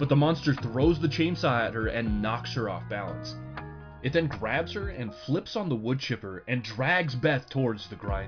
but the monster throws the chainsaw at her and knocks her off balance. It then grabs her and flips on the wood chipper and drags Beth towards the grinder.